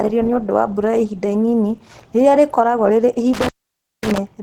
nĩũndũ wa mbura ya ihinda inini, rĩrĩa rĩkoragwo rĩrĩ ihinda